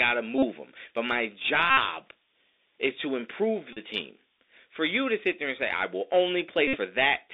gotta move him but my job is to improve the team for you to sit there and say, I will only play for that